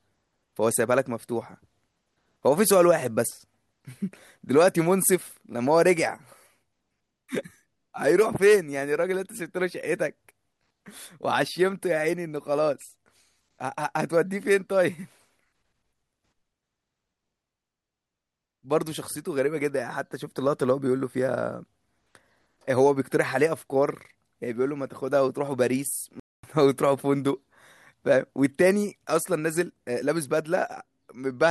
فهو سايبها لك مفتوحة هو في سؤال واحد بس دلوقتي منصف لما هو رجع هيروح فين يعني الراجل انت سبت له شقتك وعشمته يا عيني انه خلاص ه- ه- هتوديه فين طيب برضه شخصيته غريبة جدا يعني حتى شفت اللقطة اللي هو بيقول له فيها هو بيقترح عليه افكار يعني بيقول له ما تاخدها وتروحوا باريس ما تاخدها وتروحوا فندق فاهم والتاني اصلا نازل آه، لابس بدله متبهدل